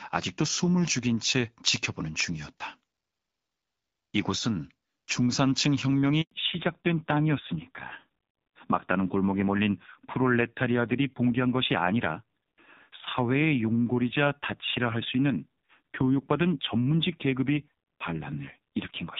아직도 숨을 죽인 채 지켜보는 중이었다. 이곳은 중산층 혁명이 시작된 땅이었으니까 막다른 골목에 몰린 프롤레타리아들이 봉기한 것이 아니라 사회의 용골이자 닻이라할 수 있는 교육받은 전문직 계급이 반란을 일으킨